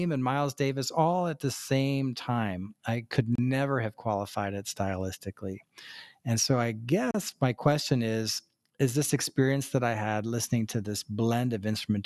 and Miles Davis all at the same time. I could never have qualified it stylistically. And so I guess my question is is this experience that I had listening to this blend of instrumentation